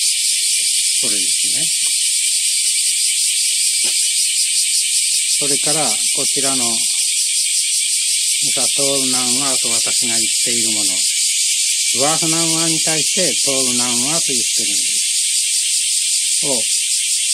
これですね。それから、こちらの、ムサトールナンワーと私が言っているもの、ドワーフナンワーに対してトールナンワーと言ってるんです。を